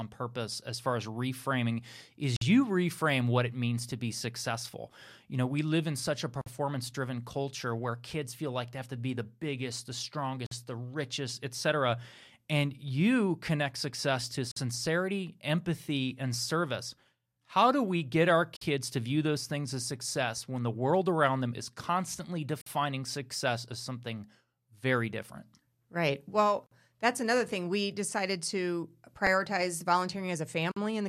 on Purpose, as far as reframing, is you reframe what it means to be successful. You know, we live in such a performance driven culture where kids feel like they have to be the biggest, the strongest, the richest, et cetera. And you connect success to sincerity, empathy, and service. How do we get our kids to view those things as success when the world around them is constantly defining success as something very different. Right. Well, that's another thing. We decided to prioritize volunteering as a family in the